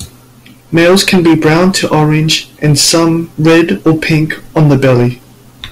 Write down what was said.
Males can be brown to orange and some red or pink on the belly.